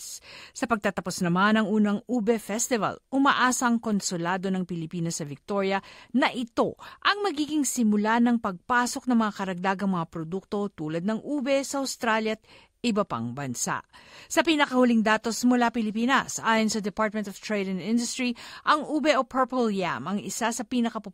Sa pagtatapos naman ng unang Ube Festival, umaasa ang konsulado ng Pilipinas sa Victoria na ito ang magiging simula ng pagpasok ng mga karagdagang mga produkto tulad ng ube sa Australia at iba pang bansa. Sa pinakahuling datos mula Pilipinas, ayon sa Department of Trade and Industry, ang ube o purple yam ang isa sa pinakapopular